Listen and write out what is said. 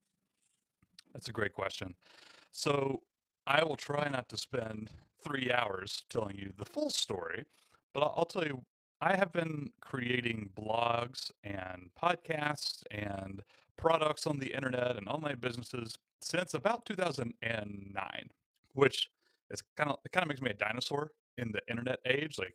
That's a great question. So I will try not to spend three hours telling you the full story, but I'll, I'll tell you I have been creating blogs and podcasts and products on the internet and online businesses since about 2009 which is kind of it kind of makes me a dinosaur in the internet age. Like